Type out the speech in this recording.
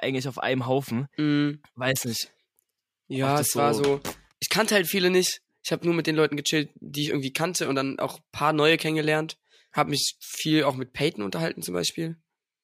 eigentlich auf einem Haufen. Mm. Weiß nicht. Ja, es war so. Ich kannte halt viele nicht. Ich habe nur mit den Leuten gechillt, die ich irgendwie kannte und dann auch paar neue kennengelernt. Hab mich viel auch mit Peyton unterhalten zum Beispiel.